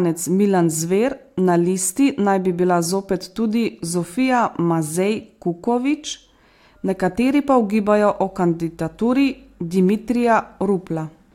Milan Zver, na listi naj bi bila zopet tudi Zofija Mazej Kukovič, nekateri pa ugibajo o kandidaturi Dimitrija Rupla.